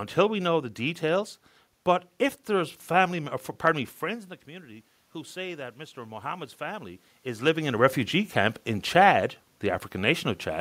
until we know the details, but if there's family, uh, pardon me, friends in the community who say that Mr. Mohammed's family is living in a refugee camp in Chad, the African nation of Chad,